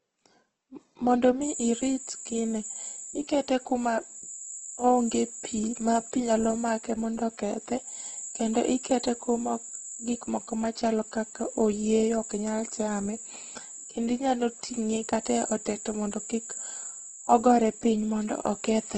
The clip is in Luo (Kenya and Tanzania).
Mondo mi irit gini, ikete kuma onge pi ma pi nyalo make mondo okethe, kendo ikete kuma gik moko machalo oyieyo ok nyal chame. Kendo inyalo ting'e kata e otete mondo kik ogore piny mondo okethre.